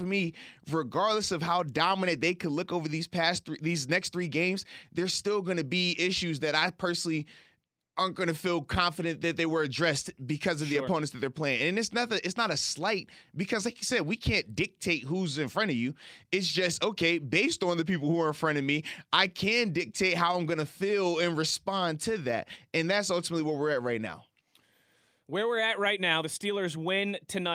me, regardless of how dominant they could look over these past three, these next three games, there's still going to be issues that I personally aren't going to feel confident that they were addressed because of sure. the opponents that they're playing. And it's nothing. It's not a slight because, like you said, we can't dictate who's in front of you. It's just okay based on the people who are in front of me. I can dictate how I'm going to feel and respond to that, and that's ultimately where we're at right now where we're at right now, the Steelers win tonight